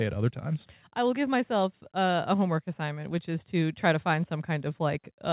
it other times i will give myself uh, a homework assignment which is to try to find some kind of like